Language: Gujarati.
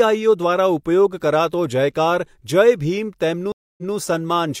અનુયાયીઓ દ્વારા ઉપયોગ કરાતો જયકાર 'જય ભીમ' તેમનું સન્માન